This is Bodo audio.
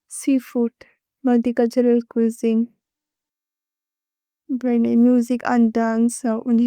सेअफूद्। मदि कछरेल् छुइसिने। भ्रैन्य् मुसिच् अन्द् दन्चे।